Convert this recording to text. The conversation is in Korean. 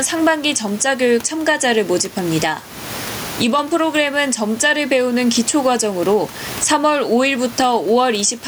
상반기 점자교육 참가자를 모집합니다. 이번 프로그램은 점자를 배우는 기초과정으로 3월 5일부터 5월